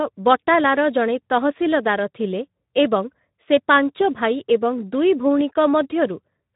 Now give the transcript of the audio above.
ବଟାଲାର ଜଣେ ତହସିଲଦାର ଥିଲେ ଏବଂ ସେ ପାଞ୍ଚ ଭାଇ ଏବଂ ଦୁଇ ଭଉଣୀଙ୍କ ମଧ୍ୟରୁ